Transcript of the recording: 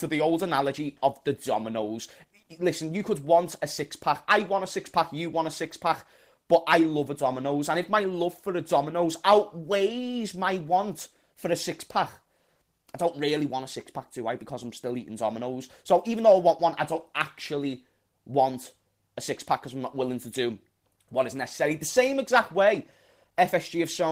to the old analogy of the dominoes. Listen, you could want a six pack. I want a six pack. You want a six pack. But I love a dominoes. And if my love for a dominoes outweighs my want for a six pack, I don't really want a six pack, do I? Because I'm still eating dominoes. So even though I want one, I don't actually want a six pack because I'm not willing to do what is necessary. The same exact way FSG have